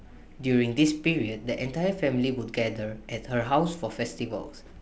during this period the entire family would gather at her house for festivals